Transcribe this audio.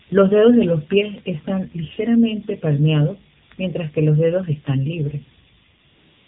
Los dedos de los pies están ligeramente palmeados mientras que los dedos están libres.